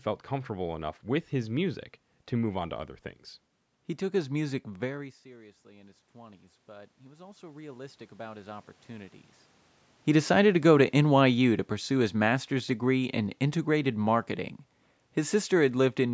felt comfortable enough with his music to move on to other things. He took his music very seriously in his 20s, but he was also realistic about his opportunities. He decided to go to NYU to pursue his master's degree in integrated marketing. His sister had lived in